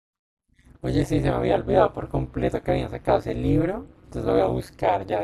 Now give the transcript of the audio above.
Oye, sí, se me había olvidado por completo que habían sacado ese libro. Entonces lo voy a buscar ya